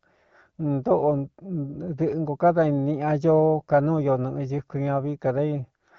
ntóꞌo dɨꞌɨ ngo kádaniꞌa ño ka núu io nɨꞌɨ ñɨkɨn ñavi kādā i